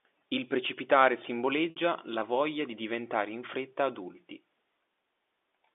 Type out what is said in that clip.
Il precipitare simboleggia la voglia di diventare in fretta adulti.